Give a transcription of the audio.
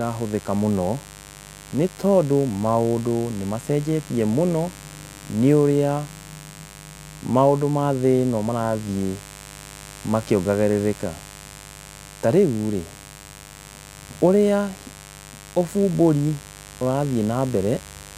hũthĩka mũno, nĩ tondũ maũndũ nĩ macenjetie mũno, nĩ ũrĩa maũndũ ma thĩ ĩno marathiĩ makĩongagĩrĩrĩka , ta rĩu rĩ ũrĩa ũbumbũri ũrathiĩ na mbere